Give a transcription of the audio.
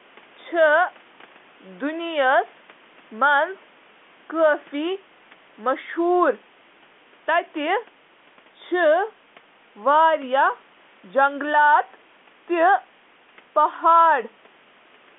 منٛز شٲمل: لوک داستانہٕ تہٕ دلیلہٕ ونن، بوناڈس: ناروے ہنٛد قومی لباس، بناڈ چُھ اکھ علامتی لباس یُس نسلن جوڑان چُھ۔ نارویجین ثقافتس منٛز، کنہہ ساری کھوتہٕ اہم اقدار چِھ رواداری،